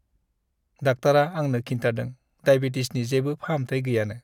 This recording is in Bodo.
डाक्टारा आंनो खिन्थादों डायबेटिसनि जेबो फाहामथाइ गैयानो।